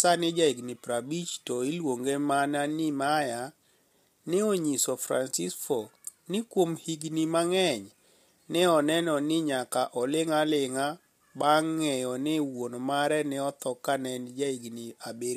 sanii jahiginii 50 to iluonige mania nii Maya, ni e oniyiso Franiceinifo nii kuom hignii manig'eniy ni e oni eno nii niyaka to olinig' alinig'a banig ' nig'eyo nii wuoni mare ni e otho ka eni jahiginii abiriyo.